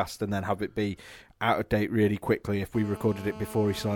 and then have it be out of date really quickly if we recorded it before he signed